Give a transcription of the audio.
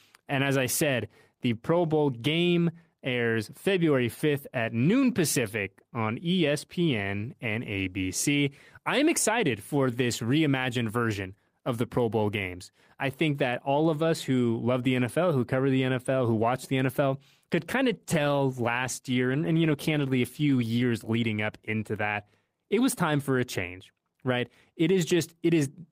And as I said, the Pro Bowl game airs February 5th at noon Pacific on ESPN and ABC. I am excited for this reimagined version of the Pro Bowl games. I think that all of us who love the NFL, who cover the NFL, who watch the NFL, could kind of tell last year and, and, you know, candidly, a few years leading up into that, it was time for a change, right? It is just, it is,